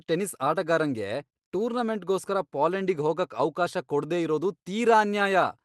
tennis ಆಟಗಾರಂಗೆ ಟೂರ್ನಮೆಂಟ್ಗೋಸ್ಕರ ಪೋಲೆಂಡಿಗ್ ಹೋಗಕ್ ಅವ್ಕಾಶ ಕೊಡ್ದೇ ಇರೋದು ತೀರಾ ಅನ್ಯಾಯ,